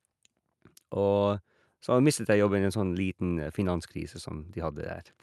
Og så mistet jeg jobben i en sånn liten finanskrise som de hadde der